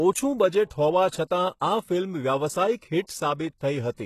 ઓછું બજેટ હોવા છતાં આ ફિલ્મ વ્યાવયાસિક હિટ સાબિત થઈ હતી.